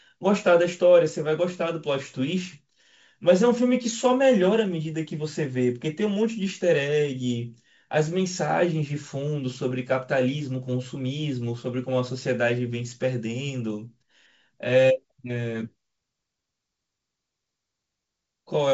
gostar da história, você vai gostar do plot twist, mas é um filme que só melhora à medida que você vê, porque tem um monte de easter egg, as mensagens de fundo sobre capitalismo, consumismo, sobre como a sociedade vem se perdendo. Qual é